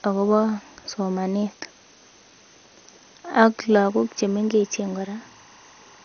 agobo somanet ak lagok che mengechen kora